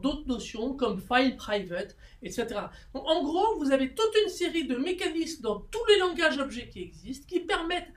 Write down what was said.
d'autres notions comme file private, etc. en gros, vous avez toute une série de mécanismes dans tous les langages objets qui existent qui permettent